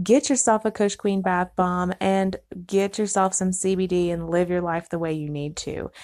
get yourself a Kush Queen bath bomb, and get yourself some CBD and live your life the way you need to.